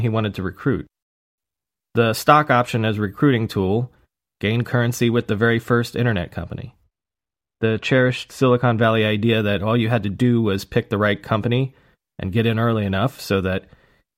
he wanted to recruit. The stock option as recruiting tool gain currency with the very first internet company. The cherished Silicon Valley idea that all you had to do was pick the right company and get in early enough so that